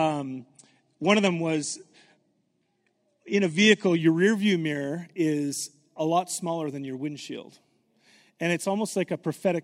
um, one of them was, in a vehicle, your rear view mirror is a lot smaller than your windshield. And it's almost like a prophetic